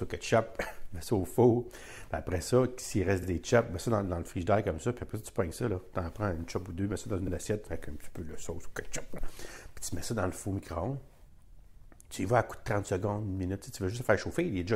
au ketchup, je mets ça au four. après ça, s'il reste des chops, mets ça dans, dans le frigidaire comme ça. Puis après tu prends ça, là. en prends une chop ou deux, mets ça dans une assiette avec un petit peu de sauce au ketchup. Puis tu mets ça dans le four micro-ondes. Tu y vas à coup de 30 secondes, une minute. Tu, tu veux juste le faire chauffer, il est déjà